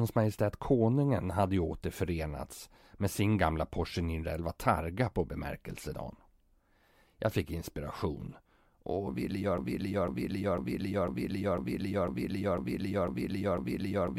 Majestät Konungen hade ju återförenats med sin gamla Porsche 911 Targa på bemärkelsedagen. Jag fick inspiration och ville göra